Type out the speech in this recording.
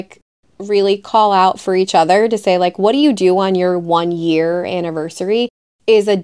like really call out for each other to say, like, what do you do on your one year anniversary is a